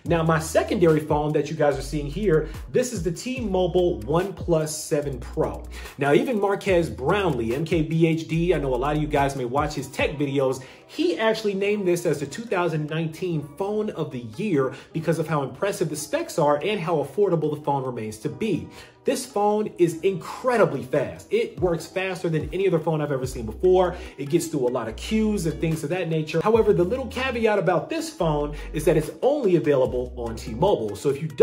Now, my secondary phone that you guys are seeing here, this is the T-Mobile OnePlus 7 Pro. Now, even Marques Brownlee, MKBHD, I know a lot of you guys may watch his tech videos, he actually named this as the 2019 Phone of the Year because of how impressive the specs are and how affordable the phone remains to be. This phone is incredibly fast. It works faster than any other phone I've ever seen before. It gets through a lot of queues and things of that nature. However, the little caveat about this phone is that it's only available on T-Mobile. So if you don't